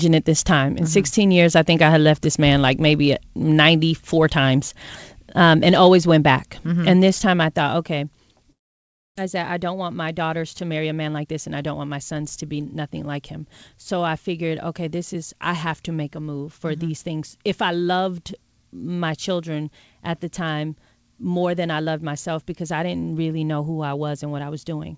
at this time. In mm-hmm. 16 years, I think I had left this man like maybe uh, 94 times um, and always went back. Mm-hmm. And this time I thought, okay, realized that I don't want my daughters to marry a man like this and I don't want my sons to be nothing like him. So I figured, okay, this is, I have to make a move for mm-hmm. these things. If I loved my children at the time, more than I loved myself because I didn't really know who I was and what I was doing.